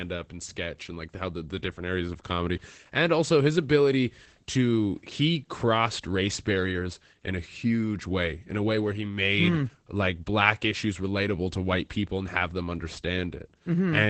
up and sketch and like how the, the different areas of comedy and also his ability to he crossed race barriers in a huge way, in a way where he made mm. like black issues relatable to white people and have them understand it, mm-hmm. and,